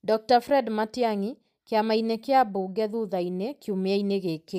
Dr Fred Matiang'i, Kĩama-inĩ kĩa mbunge thutha-inĩ kiumia-inĩ gĩkĩ.